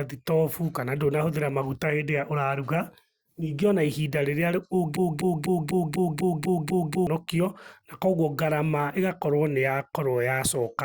thitobu kana ndũnahũthĩra maguta hĩndĩ ĩrĩa ũraruga. Ningĩ o na ihinda rĩrĩa honokio, na koguo ngarama igakorwo nĩ yakorwo yacoka